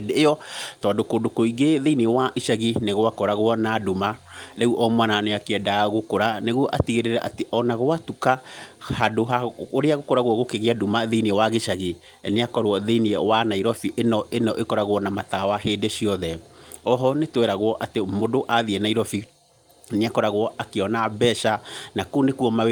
hĩndĩ ĩyo, tondũ kũndũ kũingĩ thĩiniĩ wa icagi nĩ gwakoragwo na nduma, rĩu o mwana nĩ akĩendaga gũkũra, nĩguo atigĩrĩre atĩ, ona gwatuka, handũ ha ũrĩa gũkoragwo gũkĩgĩa nduma thĩiniĩ wa gĩcagi, nĩ akorwo thĩiniĩ wa Nairobi ĩno ĩno ĩkoragwo na matawa hĩndĩ ciothe. Oho nĩ tweragwo atĩ, mũndũ athiĩ Nairobi, nĩ akoragwo akĩona mbeca, na kũu nĩkuo